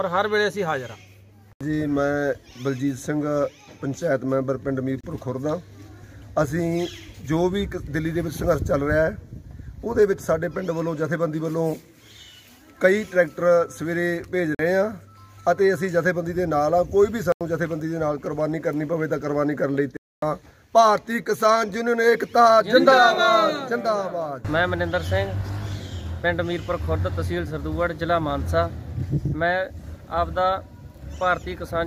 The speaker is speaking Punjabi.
ਔਰ ਹਰ ਵੇਲੇ ਅਸੀਂ ਹਾਜ਼ਰ ਆ ਜੀ ਮੈਂ ਬਲਜੀਤ ਸਿੰਘ ਪੰਚਾਇਤ ਮੈਂਬਰ ਪਿੰਡ ਮੀਰਪੁਰ ਖੁਰਦਾ ਅਸੀਂ ਜੋ ਵੀ ਦਿੱਲੀ ਦੇ ਵਿੱਚ ਸੰਘਰਸ਼ ਚੱਲ ਰਿਹਾ ਹੈ ਉਹਦੇ ਵਿੱਚ ਸਾਡੇ ਪਿੰਡ ਵੱਲੋਂ ਜਥੇਬੰਦੀ ਵੱਲੋਂ ਕਈ ਟਰੈਕਟਰ ਸਵੇਰੇ ਭੇਜ ਰਹੇ ਆ ਅਤੇ ਅਸੀਂ ਜਥੇਬੰਦੀ ਦੇ ਨਾਲ ਆ ਕੋਈ ਵੀ ਸਾਨੂੰ ਜਥੇਬੰਦੀ ਦੇ ਨਾਲ ਕੁਰਬਾਨੀ ਕਰਨੀ ਪਵੇ ਤਾਂ ਕੁਰਬਾਨੀ ਕਰਨ ਲਈ ਆ ਭਾਰਤੀ ਕਿਸਾਨ ਜੁਨੂਨ ਏਕਤਾ ਜਿੰਦਾਬਾਦ ਜਿੰਦਾਬਾਦ ਮੈਂ ਮਨਿੰਦਰ ਸਿੰਘ ਪਿੰਡ ਮੀਰਪੁਰ ਖੁਰਦ ਤਹਿਸੀਲ ਸਰਦੂਵੜ ਜ਼ਿਲ੍ਹਾ ਮਾਨਸਾ ਮੈਂ ਆਪ ਦਾ ਭਾਰਤੀ ਕਿਸਾਨ